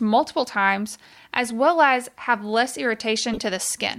multiple times, as well as have less irritation to the skin.